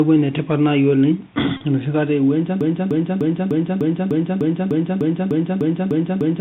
enetipat naaji oleng' enoshi kata eowuo enchan,